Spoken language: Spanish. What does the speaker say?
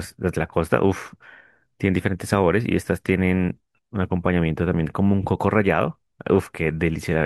las de la costa, uff, tienen diferentes sabores y estas tienen un acompañamiento también como un coco rallado. Uff, qué delicia, la